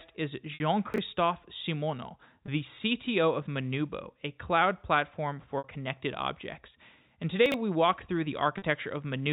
is Jean Christophe Cimono, the CTO of mnubo, a cloud platform for connected objects. And today we walk through the architecture of mnubo